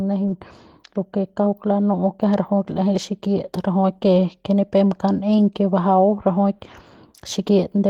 nejeiñ lo ke kauk lanu'u kiajai rajui l'eje xikit rajuik ke ke ni pep kan'eiñ ke bajau rajuik xikit ndeu